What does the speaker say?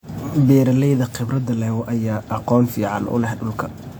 Beeralayda khibradda leh ayaa aqoon fiican u leh dhulka.